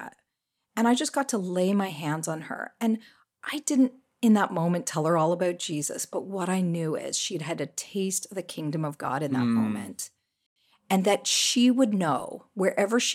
that. And I just got to lay my hands on her. And I didn't in that moment tell her all about Jesus, but what I knew is she'd had a taste of the kingdom of God in that mm. moment. And that she would know wherever she